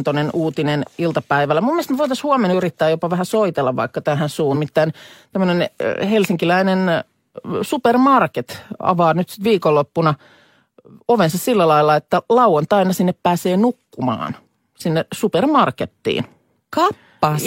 uutinen iltapäivällä. Mun mielestä me voitaisiin huomenna yrittää jopa vähän soitella vaikka tähän suuntaan. Nimittäin tämmöinen eh, helsinkiläinen eh, supermarket avaa nyt viikonloppuna ovensa sillä lailla, että lauantaina sinne pääsee nukkumaan sinne supermarkettiin. Kappi. Jahpas.